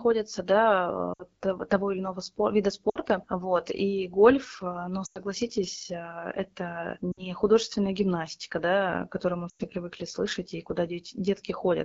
находятся, да, э, вот того или иного спор- вида спорта, вот, и гольф, э, но согласитесь, э, это не художественная гимнастика, да, которую мы привыкли слышать и куда дет- детки ходят,